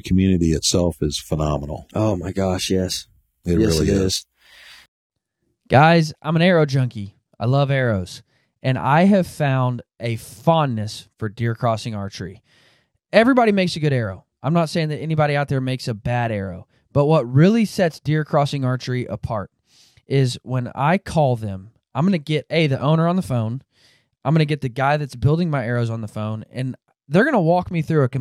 community itself is phenomenal. Oh my gosh, yes. It yes, really it is. is. Guys, I'm an arrow junkie. I love arrows. And I have found a fondness for deer crossing archery. Everybody makes a good arrow. I'm not saying that anybody out there makes a bad arrow, but what really sets deer crossing archery apart is when I call them, I'm going to get A, the owner on the phone. I'm going to get the guy that's building my arrows on the phone, and they're going to walk me through a